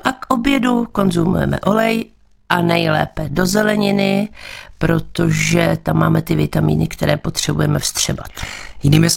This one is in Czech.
a k obědu konzumujeme olej a nejlépe do zeleniny, protože tam máme ty vitamíny, které potřebujeme vstřebat. Jinými